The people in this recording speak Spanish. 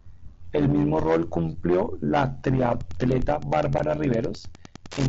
El mismo rol cumplió la triatleta Bárbara Riveros en